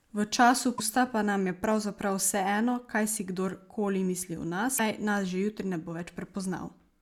V času pusta pa nam je pravzaprav vseeno, kaj si kdor koli misli o nas, saj nas že jutri ne bo več prepoznal.